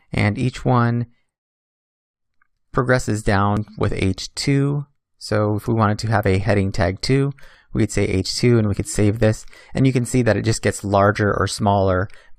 And each one progresses down with H2. So if we wanted to have a heading tag 2, we'd say H2 and we could save this. And you can see that it just gets larger or smaller